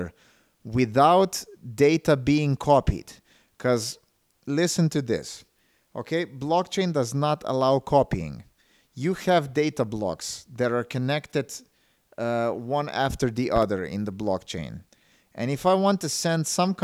without data being copied. Because listen to this, okay? Blockchain does not allow copying. You have data blocks that are connected uh, one after the other in the blockchain. And if I want to send some